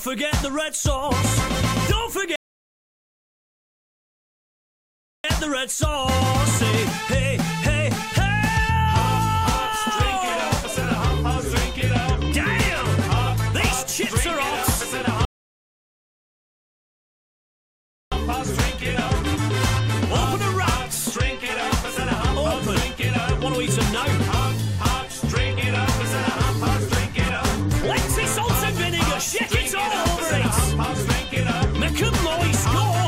forget the red sauce. Don't forget the red sauce. Hey, hey.